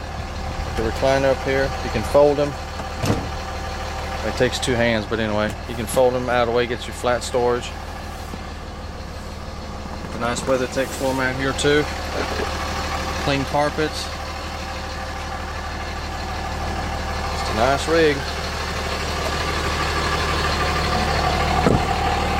The recliner up here. You can fold them. It takes two hands, but anyway, you can fold them out of the way, get your flat storage. nice WeatherTech mat here too clean carpets. It's a nice rig.